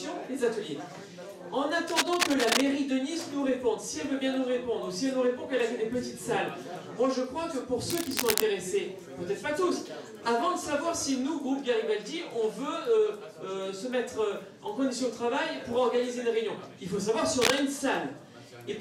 les ateliers en attendant que la mairie de Nice nous réponde, si elle veut bien nous répondre, ou si elle nous répond qu'elle a des petites salles. Moi, je crois que pour ceux qui sont intéressés, peut-être pas tous, avant de savoir si nous, groupe Garibaldi, on veut euh, euh, se mettre euh, en condition de travail pour organiser une réunion, il faut savoir si on a une salle. Et